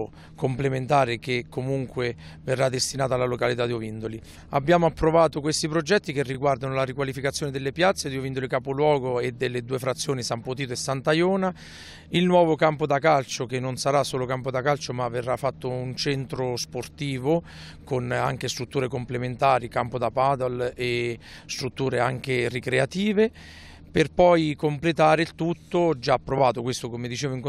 complementare che comunque verrà destinato alla località di Ovindoli. Abbiamo approvato questi progetti che riguardano la riqualificazione delle piazze di Ovindoli Capoluogo e delle due frazioni San Potito e Santa Iona, il nuovo campo da calcio che non sarà solo campo da calcio ma verrà fatto un centro sportivo con anche strutture complementari, campo da paddle e strutture anche ricreative successive per poi completare il tutto, già approvato questo come dicevo in